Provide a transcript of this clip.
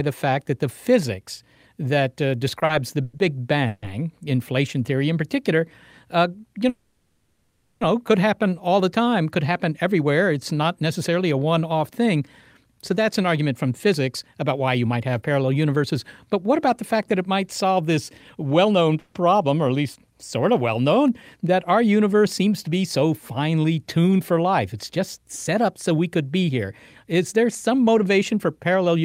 the fact that the physics that uh, describes the Big Bang, inflation theory in particular, uh, you know, could happen all the time, could happen everywhere. It's not necessarily a one off thing. So that's an argument from physics about why you might have parallel universes. But what about the fact that it might solve this well known problem, or at least sort of well known, that our universe seems to be so finely tuned for life? It's just set up so we could be here. Is there some motivation for parallel